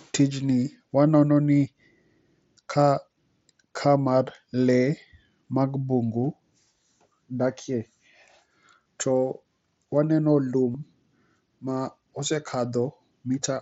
tijni wanono ni ka mar le mag mbugu dakie to waneno lum ma osekadho metre